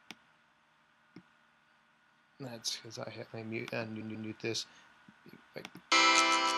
that's because I hit I mute unmute this like you